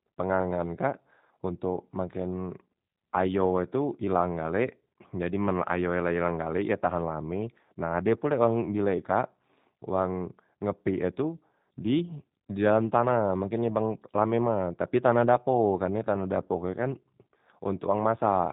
pengangan kak ontok maken ayo e tu ilang galek jadi la men ayo e ilang galek ye tahan lame. Nah ade pulek wang bilek kak wang nge pek e tu di di dalam tanah mungken ye bang la mema tapi tanah dapo, karne tanah dapo kak kan ontok wong masak,